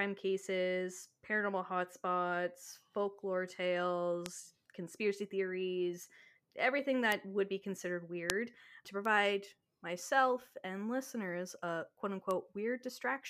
cases, paranormal hotspots, folklore tales, conspiracy theories, everything that would be considered weird to provide myself and listeners a quote unquote weird distraction